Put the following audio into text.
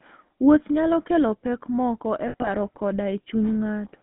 Wuoth nyalo kelo pek moko e paro koda e chuny ng'ato.